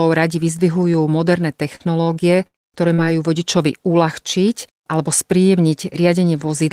radi vyzdvihujú moderné technológie, ktoré majú vodičovi uľahčiť alebo spríjemniť riadenie vozidla